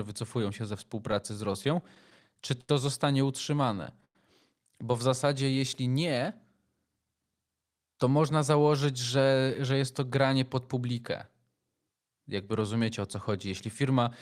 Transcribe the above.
wycofują się ze współpracy z Rosją, czy to zostanie utrzymane? Bo w zasadzie, jeśli nie, to można założyć, że, że jest to granie pod publikę. Jakby rozumiecie o co chodzi. Jeśli firma,